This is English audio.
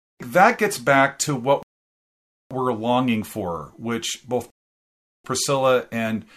That gets back to what we're longing for, which both Priscilla and,